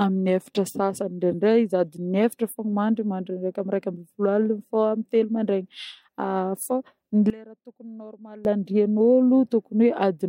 amin'ny efatra sy sasany ndraindray izy adiny efatra fô mandry mandry amin'ny reka-rekambifolo ake mifôha amin'ny telo mandrena, a-fô ny lera tôkony normale andrien'ôlo tokony hoe adiny